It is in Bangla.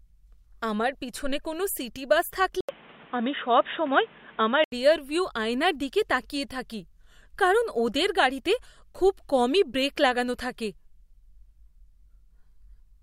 আমার পিছনে কোনো সিটি বাস থাকলে আমি সবসময় আমার রিয়ারভিউ আয়নার দিকে তাকিয়ে থাকি, কারণ ওদের গাড়িতে খুব কমই ব্রেক লাগানো থাকে।